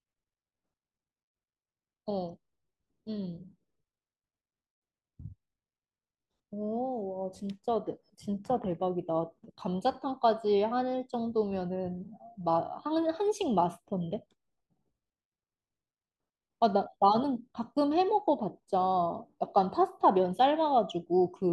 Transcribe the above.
어, 응 오, 와, 진짜, 대- 진짜 대박이다. 감자탕까지 할 정도면은, 마, 한, 한식 마스터인데? 아, 나, 나는 가끔 해 먹어봤자, 약간 파스타 면 삶아가지고, 그